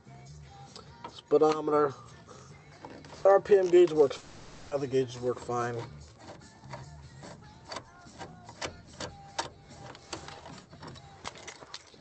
Speedometer. RPM gauge works other gauges work fine.